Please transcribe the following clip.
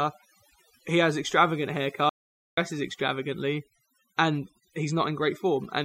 He has extravagant haircuts. dresses extravagantly, and he's not in great form. And